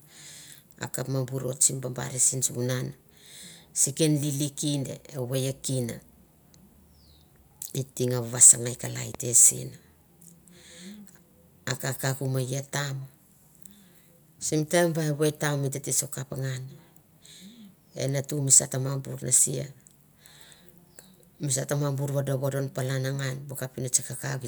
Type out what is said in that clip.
nga vasangan sin, a te nga taria sin. ma misa ma bur vodovodon pilan tarave,